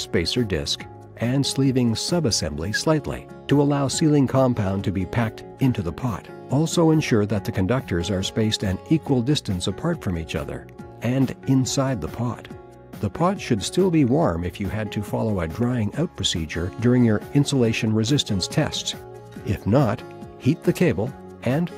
spacer disc and sleeving subassembly slightly to allow sealing compound to be packed into the pot. Also ensure that the conductors are spaced an equal distance apart from each other and inside the pot. The pot should still be warm if you had to follow a drying out procedure during your insulation resistance tests. If not, heat the cable and